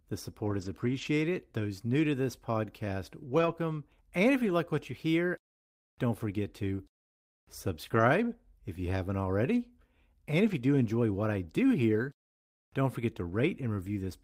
The support is appreciated. Those new to this podcast, welcome. And if you like what you hear, don't forget to subscribe if you haven't already. And if you do enjoy what I do here, don't forget to rate and review this